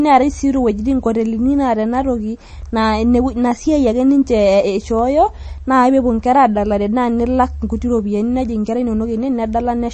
neetae iwuejiting nkotelini naata enatoki. Naa inasiai ake ninche ishooyo, naa pepuo nkera adalare naa nilak nkuti ropiyaiani, nejing' inkera inonok ene, nedala